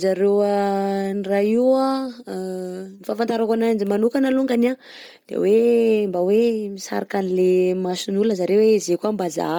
an'ny raha io anh ny fahafantarako ananjy maanokagna alongany anh de hoe mba hoe misarika an'lay mason'olona zareo hoe zahay koa mba